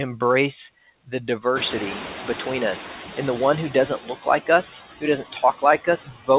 embrace the diversity between us. In the one who doesn't look like us, who doesn't talk like us, vote